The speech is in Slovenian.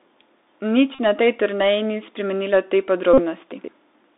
Nič na tej turneji ni spremenilo te podrobnosti.